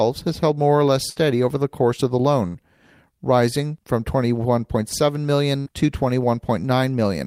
has held more or less steady over the course of the loan, rising from 21.7 million to 21.9 million.